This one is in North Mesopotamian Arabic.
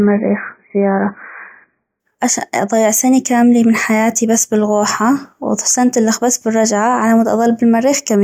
مريخ زيارة اش اضيع سني كاملي من حياتي بس بالغوحة وسنة الخ بس بالرجعة علمود اظل بالمريخ كم